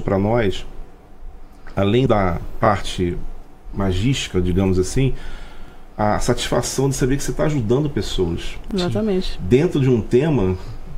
para nós, além da parte magística, digamos assim, a satisfação de saber que você está ajudando pessoas. Exatamente. Dentro de um tema